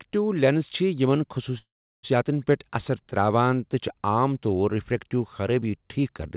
lens چھِ یِمن خٔصوٗصِیاتن پیٚٹھ اَثر ترٛاوان تہٕ چھِ عام طور رِفرٛیکٹِو خَرٲبی ٹھیک کَرنہٕ